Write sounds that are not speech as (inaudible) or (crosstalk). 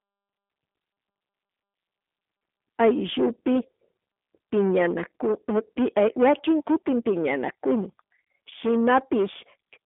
allupi piñana (hesitation) wakin kutin piñanakumun shinapish